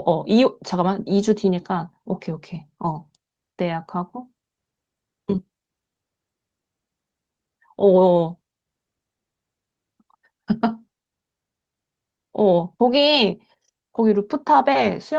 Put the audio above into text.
어, 어. 이, 잠깐만. 2주 뒤니까. 오케이, 오케이. 어. 그때 예약하고. 응. 어, 어, 어. 거기 거기 루프탑에